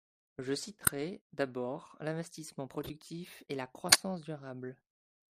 Je citerai, d’abord, l’investissement productif et la croissance durable.